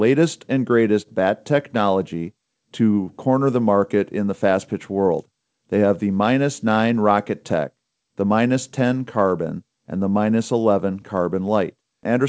latest and greatest bat technology to corner the market in the fast pitch world. They have the minus 9 rocket tech, the minus 10 carbon, and the minus 11 carbon light. Anderson